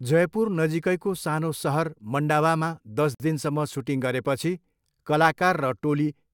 जयपुर नजिकैको सानो सहर मन्डावामा दसदिनसम्म सुटिङ गरेपछि कलाकार र टोली